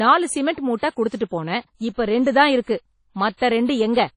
நாலு சிமெண்ட் மூட்ட கொடுத்துட்டு போனேன் இப்ப இரண்டு தான் இருக்கு மத்த இரண்டு எங்க